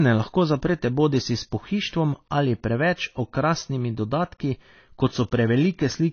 lahko zaprete bodisi s pohištvom ali preveč okrasnimi dodatki, kot so prevelike slike